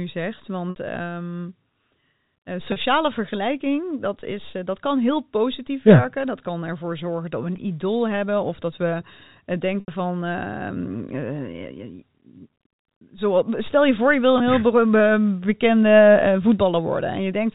zegt. Want ehm, eh, sociale vergelijking, dat, is, eh, dat kan heel positief werken. Dat kan ervoor zorgen dat we een idool hebben of dat we eh, denken van. Ehm, zo, stel je voor, je wil een heel bekende voetballer worden. En je denkt